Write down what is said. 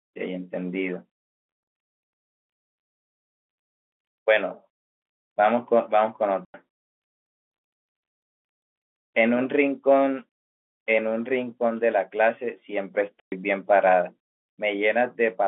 Ya he entendido. Bueno, vamos con, vamos con otra. En un rincón En un rincón de la clase siempre estoy bien parada. Me llenas de